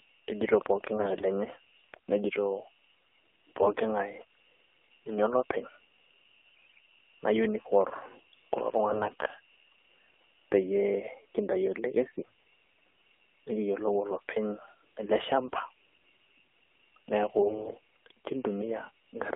nejito poking'ae olenye , naa kayieu nikiwor kulo tung'anak pee kintau elekesi nikiyielou olopeny ele shamba, neeku kintumia